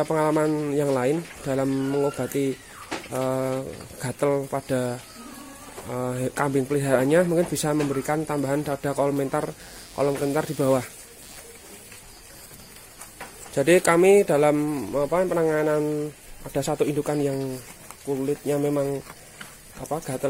pengalaman yang lain dalam mengobati Eh, gatel pada uh, kambing peliharaannya mungkin bisa memberikan tambahan pada kolom komentar kolom komentar di bawah jadi kami dalam apa penanganan ada satu indukan yang kulitnya memang apa gatal